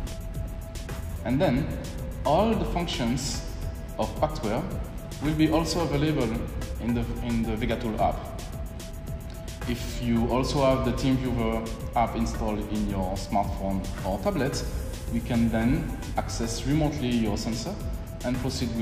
And then, all the functions of Pactware will be also available in the, in the VegaTool app if you also have the TeamViewer app installed in your smartphone or tablet, we can then access remotely your sensor and proceed